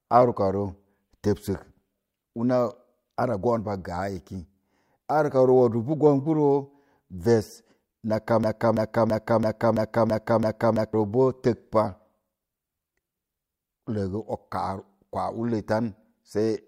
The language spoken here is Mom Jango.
ar uka rə təsək, una ana goonpak a eki ar uka rə oduu pu kambə rə ves na kamsa rə boo teks pa legə og káá kwalla ullel tan sei